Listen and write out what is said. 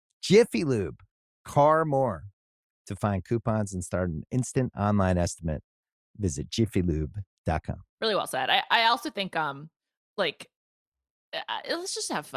Jiffy Lube, car more. To find coupons and start an instant online estimate, visit jiffylube.com. Really well said. I, I also think, um, like, uh, uh let's just have